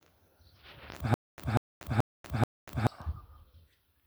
waxaan